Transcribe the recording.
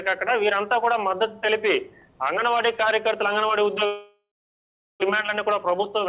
ఎక్కడికక్కడ వీరంతా కూడా మద్దతు తెలిపి అంగన్వాడీ కార్యకర్తలు అంగన్వాడీ ఉద్యోగులు డిమాండ్లన్నీ కూడా ప్రభుత్వం